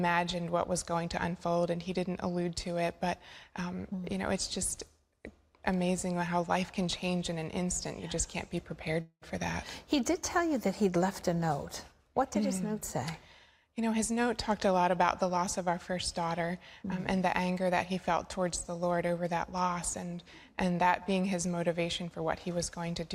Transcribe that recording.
imagined what was going to unfold, and he didn't allude to it, but, um, mm. you know, it's just amazing how life can change in an instant. You just can't be prepared for that. He did tell you that he'd left a note. What did mm. his note say? You know, his note talked a lot about the loss of our first daughter um, mm-hmm. and the anger that he felt towards the Lord over that loss, and and that being his motivation for what he was going to do